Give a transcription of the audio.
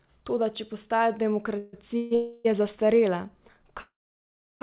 Toda, če postaja demokracija zastarela,